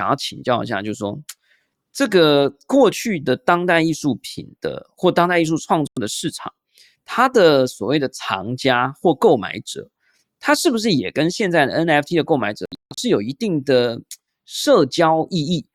要请教一下，就是说，这个过去的当代艺术品的或当代艺术创作的市场，它的所谓的藏家或购买者，他是不是也跟现在的 NFT 的购买者一样，是有一定的社交意义？